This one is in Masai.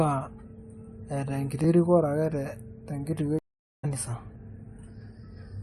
eeta enkiti rikore ake tinkiti wueji tekanisa.